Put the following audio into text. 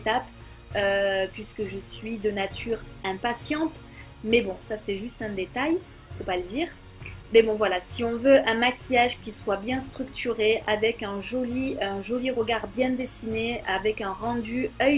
étape, euh, puisque je suis de nature impatiente. Mais bon, ça c'est juste un détail, faut pas le dire. Mais bon voilà, si on veut un maquillage qui soit bien structuré, avec un joli, un joli regard bien dessiné, avec un rendu œil